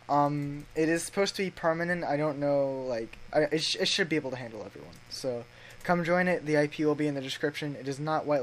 Um, it is supposed to be permanent. I don't know, like, I, it, sh it should be able to handle everyone. So, come join it. The IP will be in the description. It is not